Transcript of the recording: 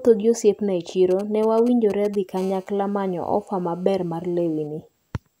gi osiepna e chiro newawinjre dhi kanyakla manyo ofa maber mar lewni.